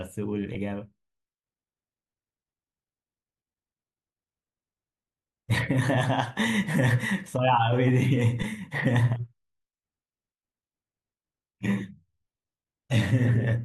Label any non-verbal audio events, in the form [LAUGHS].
بس قول الإجابة [LAUGHS] صايعة أوي دي [LAUGHS]